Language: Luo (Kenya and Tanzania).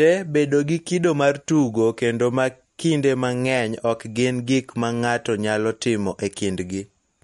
bedo gi kido mar tugo kendo ma kinde mang�eny ok gin gik ma ng�ato nyalo timo e kindgi .